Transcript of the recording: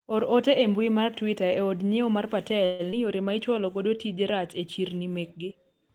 or ote e mbui mar twita e od nyiewo mar patel ni yore ma ichwalo godo tije rach e chirni mekgi